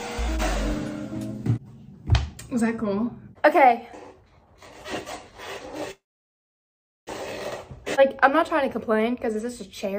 Was that cool? Okay. Like, I'm not trying to complain because this is a chair.